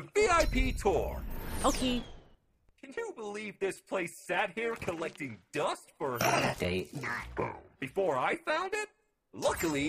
VIP tour. Okay. Can you believe this place sat here collecting dust for... Date Before I found it? Luckily,